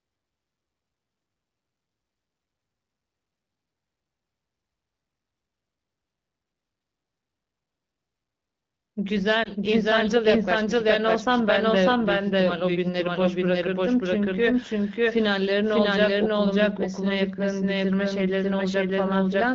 Güzel, insancıl yaklaşmış. Ben olsam ben de büyük ihtimal o günleri boş bırakırdım. Çünkü finallerin olacak, okulun bitmesine yakın, bitirme şeylerin olacak falan filan.